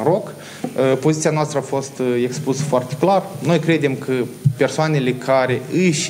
rog, poziția noastră a fost expusă foarte clar. Noi credem că persoanele care își